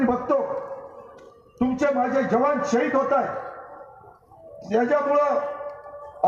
बघतो तुमचे माझे जवान शहीद होत आहेत याच्यामुळं